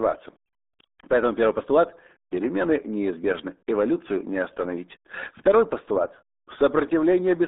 развиваться. Поэтому первый постулат Перемены неизбежны, эволюцию не остановить. Второй постулат. Сопротивление